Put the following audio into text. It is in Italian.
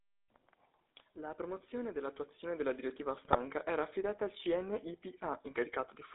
La promozione dell'attuazione della Direttiva Stanca era affidata al CNIPA, incaricato di